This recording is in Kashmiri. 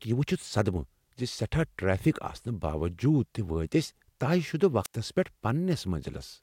یہِ وٖچھتھ صدمہٕ ز سیٹھا ٹرٛیفک آسنہٕ باووٚجوٗد تہ وٲتۍ أسۍ طے شدٕ وقتس پیٹھ پنٛنس مٔنٛزلس !"